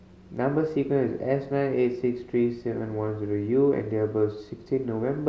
number sequence S nine eight six three seven one zero U and date of birth is sixteen November